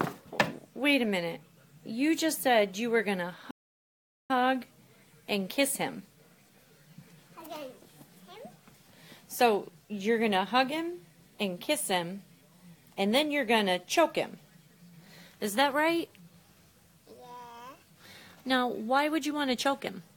Wait a minute. You just said you were going to hug and kiss him. So you're going to hug him and kiss him, and then you're going to choke him. Is that right? Yeah. Now, why would you want to choke him?